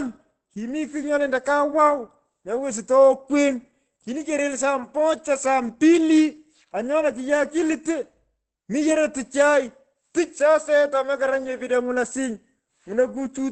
mi kigh nyo lentoi kawaw nyo westoi okwen. Otini kerel saa mocha. saa mbili. anyona kighai kilutu. mi yoro. tichai. Tich. saa yenyu tomekaranyinye peghelany’u losiny. ngwonoy kuchutoy